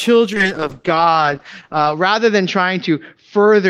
children of God, uh, rather than trying to further